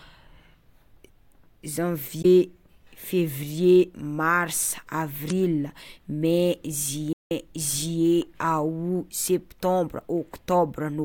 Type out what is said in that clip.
zanvie, fevrie, marsa, avrila, mey, ziin, zie, ao, septambra, oktobra,